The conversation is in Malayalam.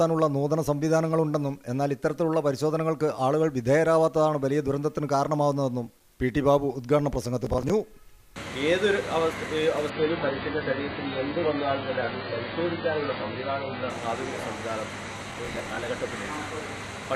കണ്ടെത്താനുള്ള നൂതന സംവിധാനങ്ങളുണ്ടെന്നും എന്നാൽ ഇത്തരത്തിലുള്ള പരിശോധനകൾക്ക് ആളുകൾ വിധേയരാവാത്തതാണ് വലിയ ദുരന്തത്തിന് കാരണമാവുന്നതെന്നും പി ടി ബാബു ഉദ്ഘാടന പ്രസംഗത്ത് പറഞ്ഞു ഏതൊരു അവസ്ഥ അവസ്ഥയിലും മനുഷ്യൻ്റെ ശരീരത്തിൽ എന്ത് വന്നാലും തന്നെ അത് പരിശോധിക്കാനുള്ള സംവിധാനം ഇന്ന് ആധുനിക സംവിധാനം ഇല്ല കാലഘട്ടത്തിലില്ല